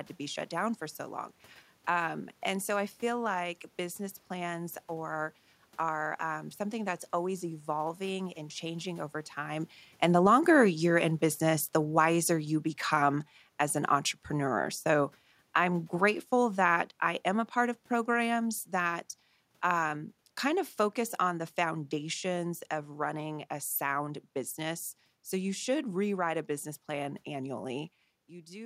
to be shut down for so long. Um, and so I feel like business plans or are um, something that's always evolving and changing over time. And the longer you're in business, the wiser you become as an entrepreneur. So I'm grateful that I am a part of programs that um, kind of focus on the foundations of running a sound business. So you should rewrite a business plan annually. You do